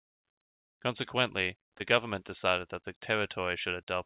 Consequently, the government decided that the Territory should adopt